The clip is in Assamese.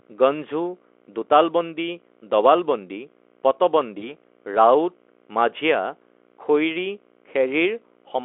গনঝু, দোতালবন্দী দৱালবন্দী, পটবন্দী, ৰাউত, মাঝিয়া, খৈৰী খেৰী ৰ